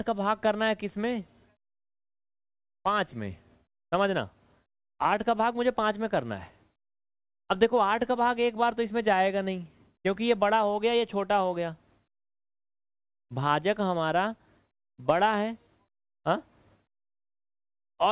का भाग करना है किस में पाँच में समझना आठ का भाग मुझे पाँच में करना है अब देखो आठ का भाग एक बार तो इसमें जाएगा नहीं क्योंकि ये बड़ा हो गया ये छोटा हो गया भाजक हमारा बड़ा है हा और